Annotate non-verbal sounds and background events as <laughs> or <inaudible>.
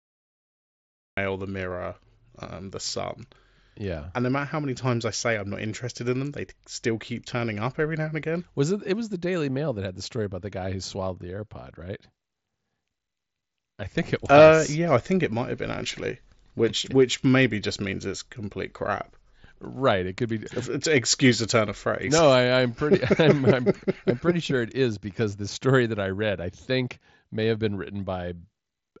Mail, The Mirror, um, The Sun. Yeah. And no matter how many times I say I'm not interested in them, they still keep turning up every now and again. Was it? It was the Daily Mail that had the story about the guy who swallowed the AirPod, right? I think it uh, was. Uh, yeah, I think it might have been actually, which which maybe just means it's complete crap. Right. It could be. It's, excuse the turn of phrase. No, I, am pretty. <laughs> I'm, I'm, I'm, pretty sure it is because the story that I read, I think, may have been written by